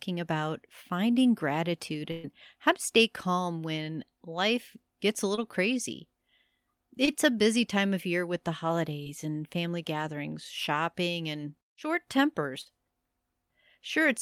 about finding gratitude and how to stay calm when life gets a little crazy. It's a busy time of year with the holidays and family gatherings, shopping, and short tempers. Sure, it's